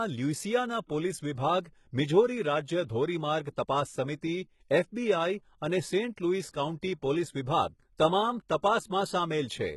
Louisiana police વિભાગ, Missouri રાજ્ય ધોરીમાર્ગ તપાસ સમિતિ, એફબીઆઇ અને સેન્ટ લૂઇસ કાઉન્ટી પોલીસ વિભાગ, તમામ તપાસમાં સામેલ છે.